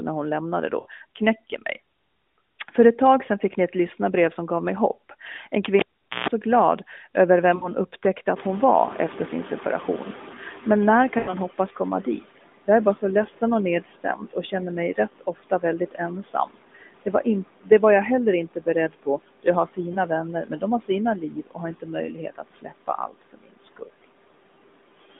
när hon lämnade då, knäcker mig. För ett tag sedan fick ni ett lyssnarbrev som gav mig hopp. En kvinna så glad över vem upptäckte att hon var efter sin separation. Men när kan man hoppas komma dit? Jag är bara så ledsen och nedstämd och känner mig rätt ofta väldigt ensam. Det var, in, det var jag heller inte beredd på då jag har fina vänner men de har sina liv och har inte möjlighet att släppa allt för min skull.